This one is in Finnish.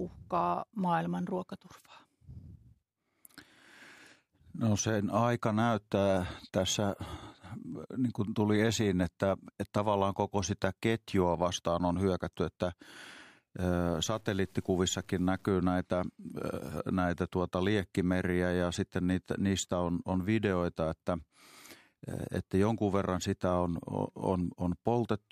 uhkaa maailman ruokaturvaa? No sen aika näyttää tässä, niin kuin tuli esiin, että, että tavallaan koko sitä ketjua vastaan on hyökätty, että satelliittikuvissakin näkyy näitä, näitä tuota liekkimeriä ja sitten niitä, niistä on, on videoita, että – että jonkun verran sitä on, on, on poltettu